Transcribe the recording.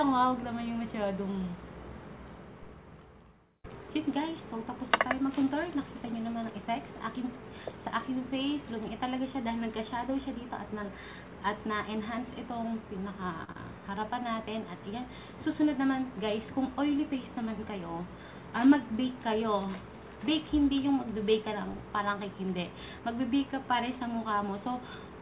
ha. Ah. Huwag naman yung masyadong... Yun guys, so tapos tayo mag-contour. Nakita nyo naman ang effects sa akin, sa akin face. Lumingit talaga siya dahil nagka-shadow siya dito at na, at na-enhance itong pinaka-harapan natin. At yan, susunod naman guys, kung oily face naman kayo, ah, mag-bake kayo bake, hindi yung magbe-bake ka lang, parang kikindi. Magbe-bake ka pare sa mukha mo. So,